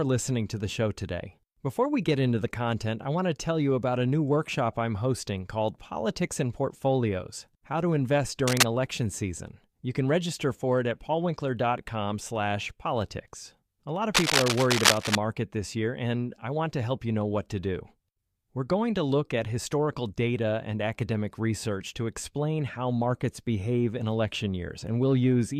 listening to the show today. Before we get into the content, I want to tell you about a new workshop I'm hosting called Politics and Portfolios How to Invest During Election Season. You can register for it at paulwinkler.com/slash politics. A lot of people are worried about the market this year, and I want to help you know what to do. We're going to look at historical data and academic research to explain how markets behave in election years, and we'll use